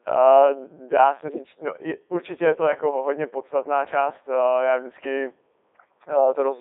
Uh, dá se říct, no, je, určitě je to jako hodně podstatná část. Uh, já vždycky uh, to